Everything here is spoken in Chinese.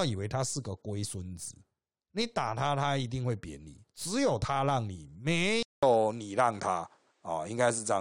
以为他是个龟孙子，你打他他一定会扁你，只有他让你，没有你让他啊，应该是这样